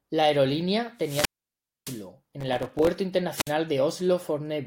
La aerolínea Oslo, en el Aeropuerto Internacional de Oslo-Fornebu.